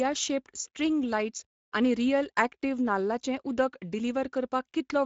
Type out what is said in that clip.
shaped string lights आनी real active नाल्लाचें उदक डिलिव्हर करपाक कितलो